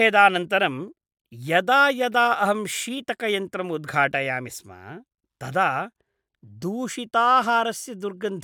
यदा यदा अहं शीतकयन्त्रम् उद्घाटयामि स्म, तदा दूषिताहारस्य दुर्गन्धः